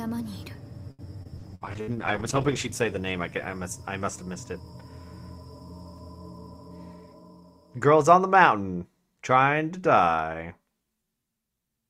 I didn't. I was hoping she'd say the name. I, I must. I must have missed it. Girls on the mountain trying to die.